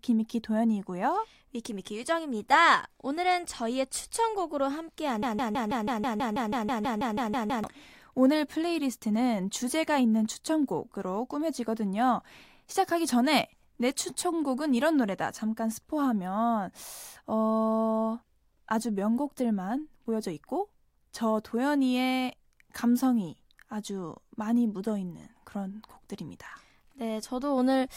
위키미키 도연이고요. 위키미키 유정입니다. 오늘은 저희의 추천곡으로 함께하는 오늘 플레이리스트는 주제가 있는 추천곡으로 꾸며지거든요. 시작하기 전에 내 추천곡은 이런 노래다. 잠깐 스포하면 어 아주 명곡들만 모여져 있고 저 도연이의 감성이 아주 많이 묻어있는 그런 곡들입니다. 네, 저도 오늘